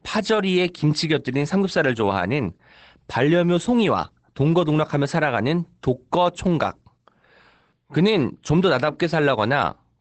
파절이에 김치 곁들인 삼겹살을 좋아하는 반려묘 송이와 동거동락하며 살아가는 독거 총각. 그는 좀 더 나답게 살라거나